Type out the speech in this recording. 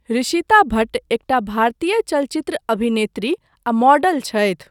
ऋषिता भट्ट एकटा भारतीय चलचित्र अभिनेत्री आ मॉडल छथि।